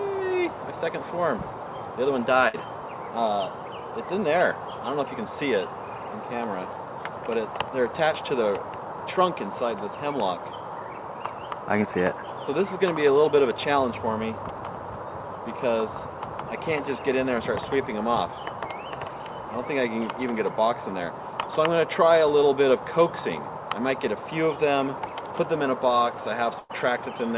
Yay! My second swarm. The other one died. Uh, it's in there. I don't know if you can see it on camera, but it's they're attached to the trunk inside this hemlock. I can see it. So this is going to be a little bit of a challenge for me because I can't just get in there and start sweeping them off. I don't think I can even get a box in there. So I'm going to try a little bit of coaxing. I might get a few of them put them in a box, I have some attractants in